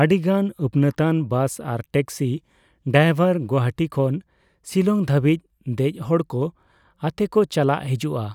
ᱟᱹᱰᱤᱜᱟᱱ ᱟᱹᱯᱱᱟᱹᱛᱟᱱ ᱵᱟᱥ ᱟᱨ ᱴᱮᱠᱥᱤ ᱰᱟᱭᱵᱷᱟᱨ ᱜᱩᱣᱟᱦᱟᱹᱴᱤ ᱠᱷᱚᱱ ᱥᱤᱞᱚᱝ ᱫᱷᱟᱹᱵᱤᱡ ᱫᱮᱡ ᱦᱚᱲᱠᱚ ᱟᱛᱮ ᱠᱚ ᱪᱟᱞᱟᱜ ᱦᱤᱡᱩᱜᱼᱟ ᱾